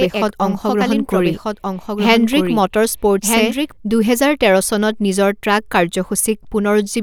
এক অংশকালীন প্ৰৱেশত অংশগ্ৰহণ কৰি হেণ্ড্ৰিক মটৰস্প'ৰ্টছে দুহেজাৰ তেৰ চনত নিজৰ ট্ৰাক কাৰ্য্যসূচীক পুনৰুজ্জীৱিত